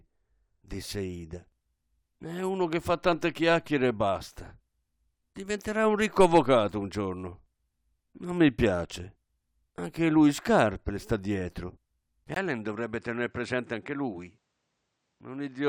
disse Ida. È uno che fa tante chiacchiere e basta. Diventerà un ricco avvocato un giorno. Non mi piace. Anche lui Scarp le sta dietro. Ellen dovrebbe tener presente anche lui. Un